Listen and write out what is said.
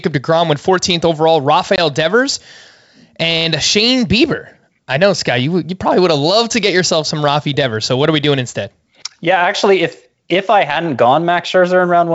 DeGrom went 14th overall, Rafael Devers and Shane Bieber I know, Sky. You you probably would have loved to get yourself some Rafi Devers. So what are we doing instead? Yeah, actually, if if I hadn't gone Max Scherzer in round